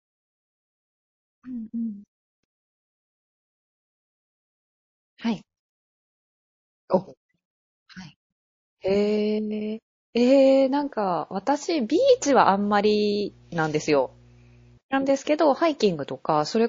うんうん。はい。お、はい。へえ。えー、なんか私ビーチはあんまりなんですよ。なんですけど、ハイキングとか、それ